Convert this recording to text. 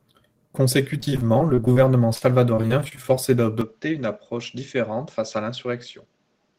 Consécutivement le gouvernement salvadorien fut forcé d’adopter une approche différente face à l’insurrection.